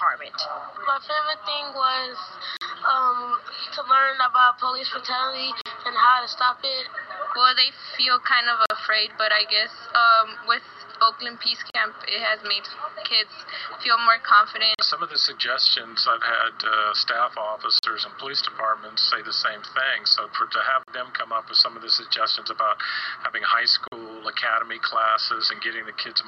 Department. My favorite thing was um, to learn about police brutality and how to stop it. Well, they feel kind of afraid, but I guess um, with Oakland Peace Camp, it has made kids feel more confident. Some of the suggestions I've had uh, staff officers and police departments say the same thing. So for, to have them come up with some of the suggestions about having high school academy classes and getting the kids